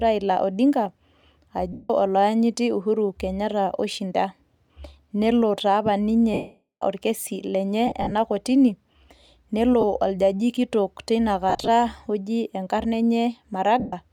Raila odingaa ajo oloyanyiti Uhuru kenyatta oishinda nelo taapa ninye orkesi lenye ena kotini nelo oljaji kitok tinakata oji maraga